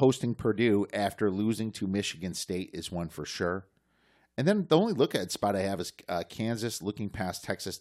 hosting Purdue after losing to Michigan State is one for sure. And then the only look at spot I have is uh, Kansas looking past Texas